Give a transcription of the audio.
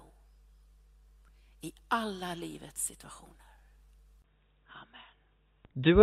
i alla livets situationer. Amen. Du har